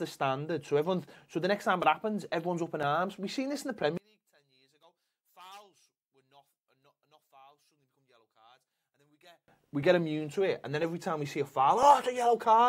the standard. So everyone, so the next time it happens, everyone's up in arms. We've seen this in the Premier League ten years ago. Fouls were not not, not fouls suddenly become yellow cards, and then we get we get immune to it. And then every time we see a foul, oh, it's a yellow card.